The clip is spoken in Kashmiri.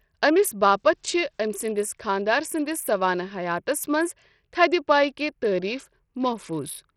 أمِس باپت چھِ امۍ سٕنٛدِس خانٛدار سٕنٛدِس سوانہِ حیاتس منٛز تھدِ پایکۍ تعریٖف محفوُظ ۔